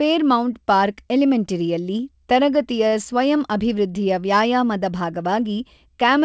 Fairmount park ಎಲಿಮೆಂಟರಿಯಲ್ಲಿ ತರಗತಿಯ ಸ್ವಯಂ-ಅಭಿವೃದ್ಧಿಯ ವ್ಯಾಯಾಮದ ಭಾಗವಾಗಿ ಕ್ಯಾಮರಾ